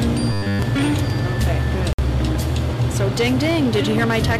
ding ding, did you hear my text